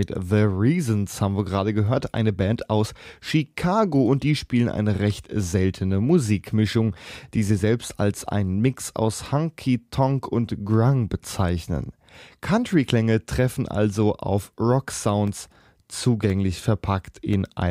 The Reasons haben wir gerade gehört, eine Band aus Chicago und die spielen eine recht seltene Musikmischung, die sie selbst als einen Mix aus Hunky Tonk und Grung bezeichnen. Country-Klänge treffen also auf Rock-Sounds, zugänglich verpackt in